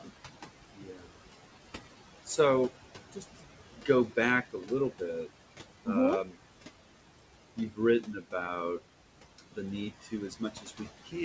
Yeah. So just to go back a little bit, mm-hmm. um, you've written about the need to, as much as we